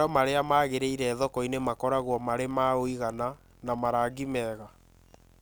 marĩa magĩrĩire thoko-inĩ makoragwo marĩ ma ũigana na marangi mega.